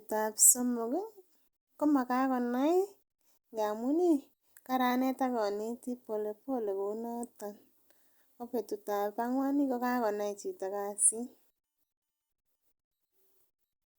ab somok komakakonai ih amun ih karanet akoneti pole pole kou noton ko betut ab ang'wan kokakonai chito kasit